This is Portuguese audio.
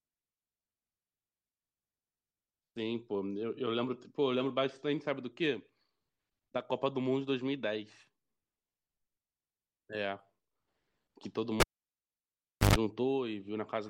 sim, pô. Eu, eu lembro, pô, eu lembro bastante, sabe do quê? Da Copa do Mundo de 2010. É, que todo juntou e viu na casa